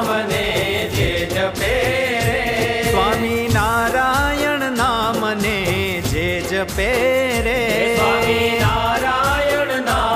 નામને જે જપે રે સ્વામી નારાયણ નામને જે જપે રે સ્વામી